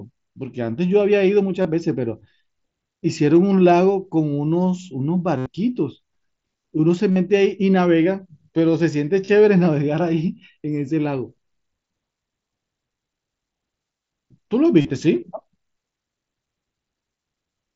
porque antes yo había ido muchas veces, pero hicieron un lago con unos, unos barquitos. Uno se mete ahí y navega, pero se siente chévere navegar ahí en ese lago. ¿Tú lo viste, sí?